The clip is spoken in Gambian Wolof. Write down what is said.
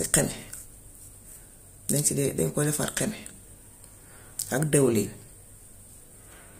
si xeme, dañ si dee dañ koo defer xeme ak dëwlin